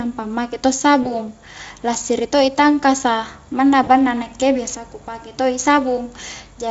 nampa make to' sabung, lassiri to i tangkasa manna bang na nakke biasa ku pake to'i sabung